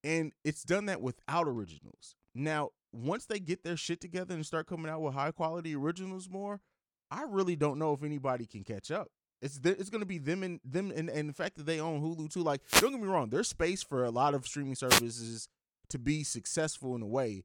And it's done that without originals. Now, once they get their shit together and start coming out with high quality originals more, I really don't know if anybody can catch up. It's th- it's going to be them and them and, and the fact that they own Hulu too. Like, don't get me wrong, there's space for a lot of streaming services to be successful in a way,